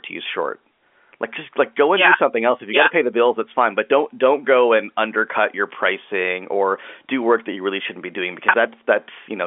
short. Like just like go and yeah. do something else. If you yeah. got to pay the bills, that's fine. But don't don't go and undercut your pricing or do work that you really shouldn't be doing because that's that's you know